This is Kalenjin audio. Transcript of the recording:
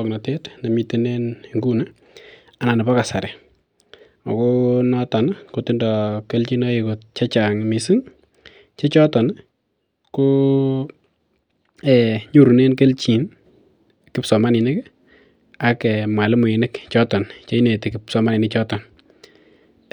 muswongnotet nemiten en nguni ana nebo kasari ako noton kotindoo kelchinoik chechang kot missing chechoton ih ko nyorunen kelchin kipsomaninik ak mwalimuinik choton cheineti kipsomaninik choton